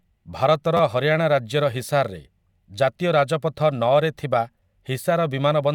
ଭାରତର ହରିୟାଣା ରାଜ୍ୟର ହିସାରରେ, ଜାତୀୟ ରାଜପଥ ନଅ ରେ ଥିବା ହିସାର ବିମାନବନ୍ଦର